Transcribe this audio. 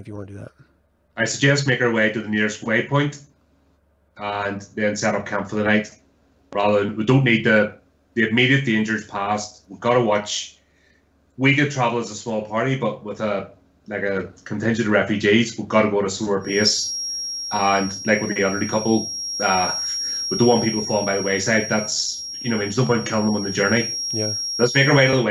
if you want to do that i suggest make our way to the nearest waypoint and then set up camp for the night rather we don't need the the immediate dangers past. We've got to watch. We could travel as a small party, but with a like a contingent of refugees, we've got to go at a slower pace. And like with the elderly couple, uh, we don't want people falling by the wayside. That's you know, there's no point killing them on the journey. Yeah. Let's make our way to the